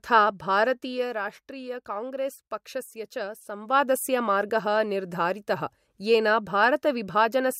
तथा भारतीयराष्ट्रियकाङ्ग्रेस् पक्षस्य च संवादस्य मार्गः निर्धारितः, येन भारतविभाजनस्य